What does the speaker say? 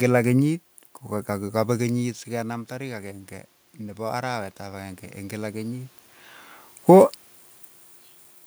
kila kenyit ko ka- ka kapek kenyit si ke naam tarik akeng'e nepo arawet ap akeng'e eng' kila kenyiit, ko